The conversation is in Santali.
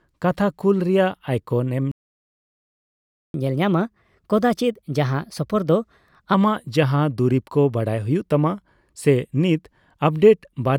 ᱠᱟᱛᱷᱟᱠᱩᱞ ᱨᱮᱭᱟᱜ ᱟᱭᱠᱚᱱ ᱮᱢ ᱧᱮᱞ ᱧᱟᱢᱟ (ᱠᱚᱫᱟᱪᱤᱫ) ᱡᱟᱦᱟᱸ ᱥᱚᱯᱟᱨᱫᱚ ᱟᱢᱟᱜ ᱡᱟᱦᱟᱸ ᱫᱩᱨᱤᱵᱠᱚ ᱵᱟᱰᱟᱭ ᱦᱩᱭᱩᱜ ᱛᱟᱢᱟ ᱥᱮ ᱱᱤᱛ ᱟᱯᱰᱮᱴ ᱠᱚ